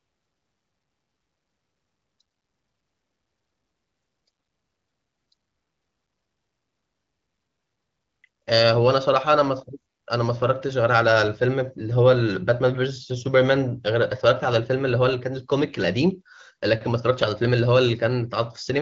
آه، هو انا صراحه انا ما اتفرجت- انا ما اتفرجتش غير على الفيلم اللي هو باتمان فيرسس سوبرمان غير اتفرجت على الفيلم اللي هو اللي كان الكوميك القديم لكن ما اتفرجتش على الفيلم اللي هو اللي كان اتعرض في السينما